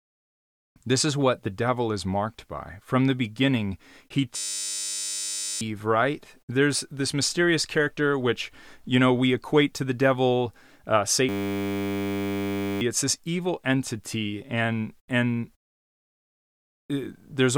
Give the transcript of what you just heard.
This is what the devil is marked by. From the beginning, he Eve, right? There's this mysterious character which, you know, we equate to the devil, uh, Satan, be. It's this evil entity, and and uh, there's